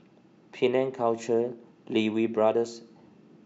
Penang Culture Lee Wee Brothers